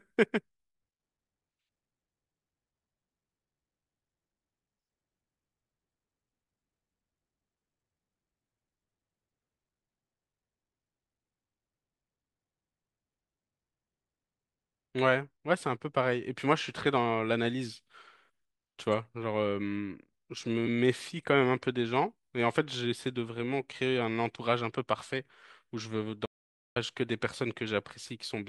Ouais, ouais, c'est un peu pareil. Et puis moi, je suis très dans l'analyse. Tu vois, genre, euh, je me méfie quand même un peu des gens. Et en fait, j'essaie de vraiment créer un entourage un peu parfait où je veux dans entourage que des personnes que j'apprécie, qui sont